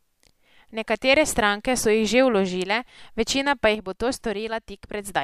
Nekatere stranke so jih že vložile, večina pa jih bo to storila tik pred